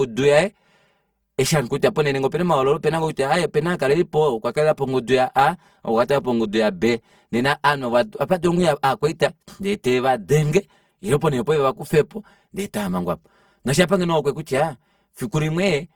ongudu yaye eshi kutya ponele ngenge opena omahooloo opena ngoo ovakalelipo okwakalelapo ongudu ya a ou okwa kalelapo ongudu ya b nene oanhu ovo ohapadulu okuuya ovakwaita ndee tevadenge ile ponele opo vevakufepo ndee tamangwapo noshapange nee ohokwe kutya efikulimwe ee